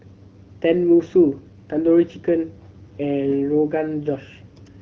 Tenmusu Tandoori Chicken and Rogan Josh